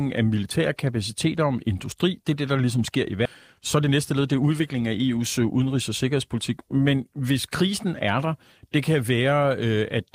af militære kapaciteter, om industri. Det er det, der ligesom sker i hverdagen, Så er det næste led, det er udviklingen af EU's øh, udenrigs- og sikkerhedspolitik. Men hvis krisen er der, det kan være, øh, at